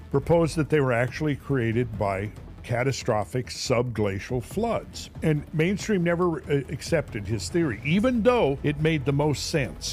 proposed that they were actually created by catastrophic subglacial floods. And mainstream never uh, accepted his theory, even though it made the most sense